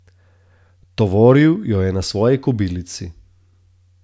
Tovoril jo je na svoji kobilici.